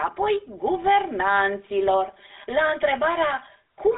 apoi guvernanților. La întrebarea cum